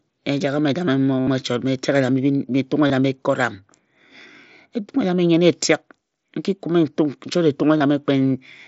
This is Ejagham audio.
ejagham ejame m mo chot mme bi etung ejame e kora m. Etung ejame nnyen etek. N kum e n chot etung ejame kpe